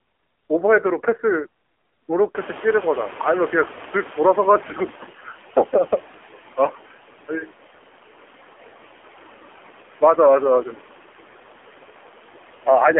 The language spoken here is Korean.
오버헤드로 패스, 노로 패스 찌르거나 아니면 그냥 쓱 돌아서가지고 아, 아니, 맞아, 맞아, 맞아. 아, 아니야,